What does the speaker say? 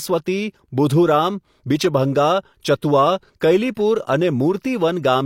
સરસ્વતી, બુધુરામ, બિચભંગા, ચતુઆ, કૈલીપુર અને મૂર્તિ વન ગામ